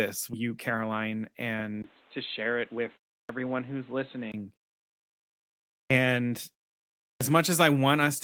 this you Caroline and to share it with everyone who's listening. And as much as I want us